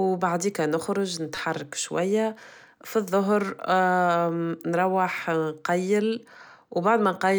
برشا التزامات في النهار هذاك ينفيقوا مع بعضنا نقعدوا نتلاموا على الفطور مع بعضنا بعد كل حد يمشي يحضر الوجبات متاعي